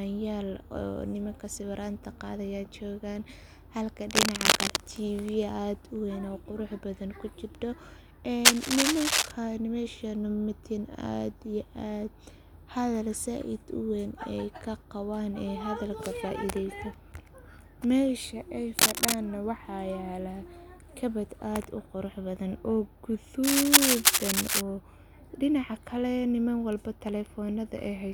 ,nimanka sawiranta qadaya aa jogan, Halka dinaca kale TV aad u weyn oo qurux badan kujirto .Nimankan mesha jogaan hadal zaid u weyn ayey kaqawan mesha aya fadana waxa yela kabad aad u qurux badan oo gadud ah ,dinaca kale nin walba talefonada ay hestan.